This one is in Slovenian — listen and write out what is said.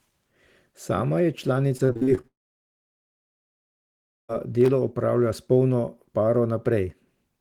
Sama je članica dveh da delo opravlja s polno paro naprej.